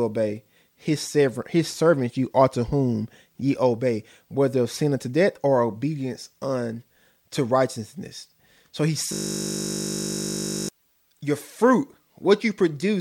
obey, his, his servants you are to whom ye obey, whether of sin unto death or obedience unto righteousness. So he's saying your fruit, what you produce,